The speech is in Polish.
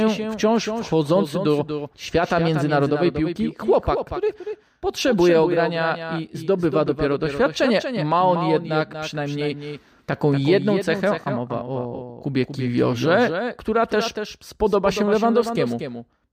się wciąż wchodzący do świata międzynarodowej piłki chłopak, który potrzebuje ogrania i zdobywa dopiero doświadczenie. Ma on jednak przynajmniej taką jedną cechę, a mowa o Kubie Kiwiorze, która też spodoba się Lewandowskiemu.